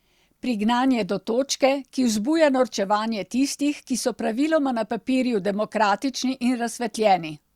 Prignan je do točke, ki vzbuja norčevanje tistih, ki so praviloma na papirju demokratični in razsvetljeni.